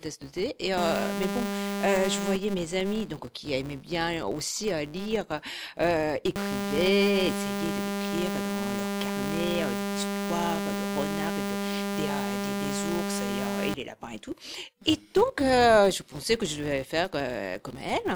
tasse de thé. Et euh, mais bon, je voyais mes amis donc qui aimaient bien aussi lire, écrivaient, essayaient de décrire dans leur carnet des histoires de renards, de, des, ours et, des les lapins et tout. Et donc, euh, je pensais que je devais faire euh, comme elle.